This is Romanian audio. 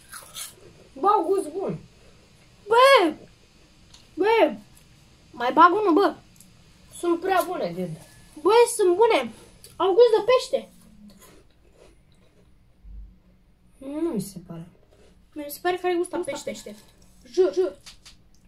Bă, gust bun. Bă! Bă! Mai bag unul, bă. Sunt prea bune, Ded. Bă, sunt bune. Au gust de pește. Nu mi se pare. Mi se pare că are gust a pește. J.